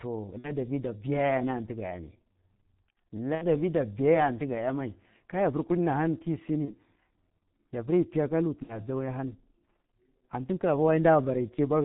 watto ladabi da biyaya ra nam ti ga iyya ni laddabi da biyyayani ar ti ka iya mai ka yapper kulini ahani ti si ni yapper yi piya ka lutu jawal asi an ti kra pir wai nda bara kibaku